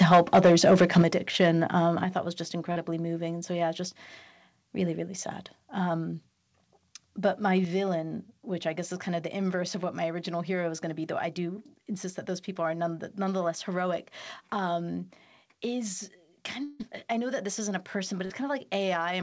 help others overcome addiction um, i thought was just incredibly moving and so yeah just really really sad um, but my villain, which I guess is kind of the inverse of what my original hero is going to be, though I do insist that those people are none, nonetheless heroic, um, is kind of. I know that this isn't a person, but it's kind of like AI and